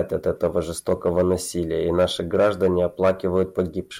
от этого жестокого насилия, и наши граждане оплакивают погибших.